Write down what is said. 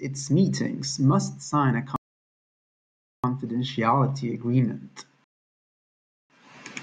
its meetings must sign a confidentiality agreement.